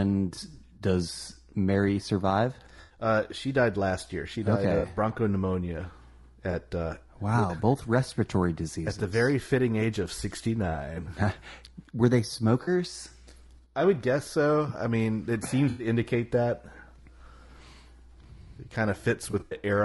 And does Mary survive? Uh, she died last year. She died okay. of bronchopneumonia at uh, wow, both respiratory diseases at the very fitting age of sixty nine. Were they smokers? I would guess so. I mean, it seems indicate that. It kind of fits with the